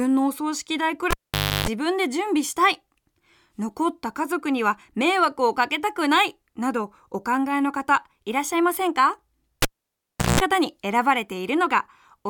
分のお葬式代く自分で準備したい。残った家族には迷惑をかけたくないなどお考えの方いらっしゃいませんか方に選ばれているのがお